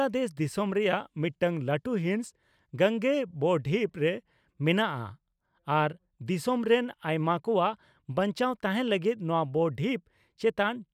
ᱵᱟᱝᱞᱟᱫᱮᱥ ᱫᱤᱥᱚᱢ ᱨᱮᱭᱟᱜ ᱢᱤᱫᱴᱟᱝ ᱞᱟᱹᱴᱩ ᱦᱤᱸᱥ ᱜᱟᱝᱜᱮᱭᱚ ᱵᱼᱰᱷᱤᱯ ᱨᱮ ᱢᱮᱱᱟᱜᱼᱟ ᱟᱨ ᱫᱤᱥᱚᱢ ᱨᱮᱱ ᱟᱭᱢᱟ ᱠᱚᱣᱟᱜ ᱵᱟᱧᱪᱟᱣ ᱛᱟᱦᱮᱸᱱ ᱞᱟᱹᱜᱤᱫ ᱱᱚᱣᱟ ᱵᱼᱰᱷᱤᱯ ᱪᱮᱛᱟᱱ